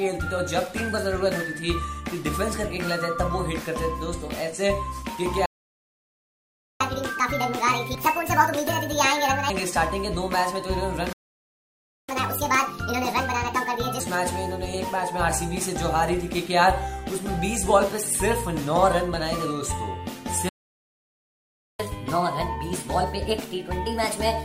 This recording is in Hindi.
खेलते थे और जब टीम को जरूरत होती थी कि डिफेंस करके खेला जाए तब वो हिट करते थे दोस्तों ऐसे के के आर की टीम काफी डगमगा रही थी सबको उनसे बहुत उम्मीदें रहती थी ये आएंगे रन बनाएंगे स्टार्टिंग के दो मैच में तो इन्होंने रन बनाया उसके बाद इन्होंने रन बनाना कम कर दिए जिस मैच में इन्होंने एक मैच में आरसीबी से जो हारी थी के के आर उसमें बीस बॉल पे सिर्फ नौ रन बनाए थे दोस्तों सिर्फ नौ रन बीस बॉल पे एक टी ट्वेंटी मैच में